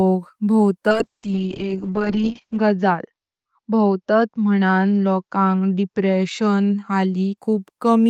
भावतात ती एक बरी गजल, भावतात मणण लोकांग डिप्रेशन हाळी खूप कमी